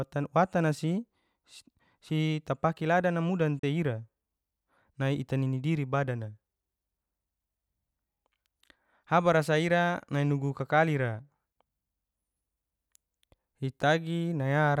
watan-watanasi si tapaki ladana mudan tei ira, nai ita nini diri badana. Habara sa ira nai nugu kakalira itagi nangara